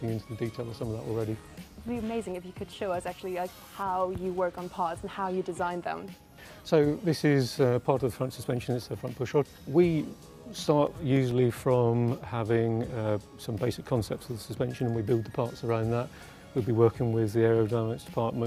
into the detail of some of that already. It would be amazing if you could show us actually like, how you work on parts and how you design them. So this is uh, part of the front suspension, it's the front push rod. We start usually from having uh, some basic concepts of the suspension and we build the parts around that. We'll be working with the aerodynamics department